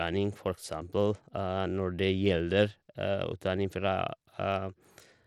utdanning, for eksempel når det gjelder utdanning fra